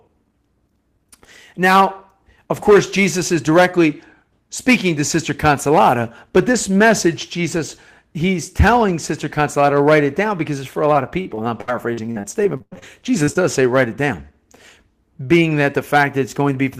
Now, of course, Jesus is directly speaking to Sister Consolata, but this message, Jesus, he's telling Sister Consolata, write it down because it's for a lot of people. And I'm paraphrasing that statement, but Jesus does say, write it down, being that the fact that it's going to be for